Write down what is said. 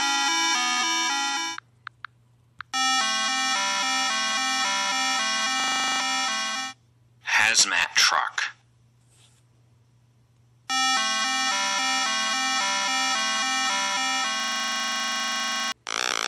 Hazmat truck.